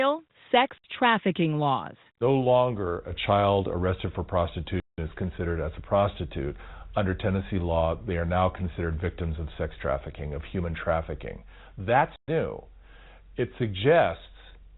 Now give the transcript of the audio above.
sex trafficking laws. No longer a child arrested for prostitution is considered as a prostitute. Under Tennessee law, they are now considered victims of sex trafficking, of human trafficking. That's new. It suggests